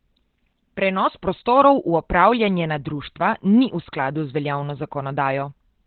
Prenos prostorov v upravljanje na društva ni v skladu z veljavno zakonodajo.